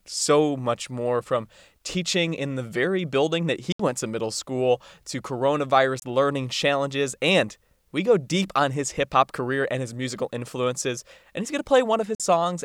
so much more from teaching in the very building that he went to middle school to coronavirus learning challenges and we go deep on his hip hop career and his musical influences, and he's going to play one of his songs